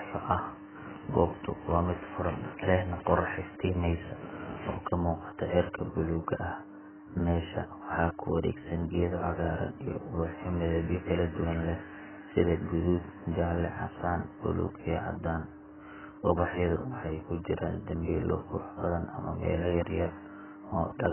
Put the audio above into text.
ah. Goobtu waa mid furan, lehna qorrax iftiimeysa oo ka muuqata cirka buluugga ah. Meesha waxaa ku wareegsan geedo cagaaran iyo ubaxyo midabyo kala duwan leh sida guduud, jaalle, casaan, buluug iyo cadaan. Ubaxyadu waxay ku jiraan dambiilo qurux badan ama weelal yar-yar oo